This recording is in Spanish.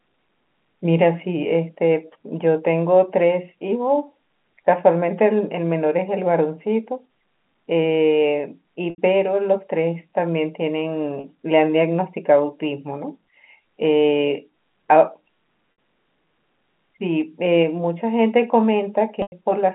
Mira, sí, este, yo tengo tres hijos, casualmente el, el menor es el varoncito, eh, y pero los tres también tienen, le han diagnosticado autismo, ¿no? Eh, Sí, eh, mucha gente comenta que es por la